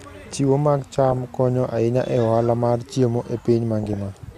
Chiwo mag cham konyo ahinya e ohala mar chiemo e piny mangima.